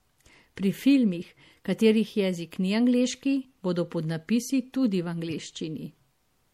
Pri filmih, katerih jezik ni angleški, bodo podnapisi tudi v angleščini.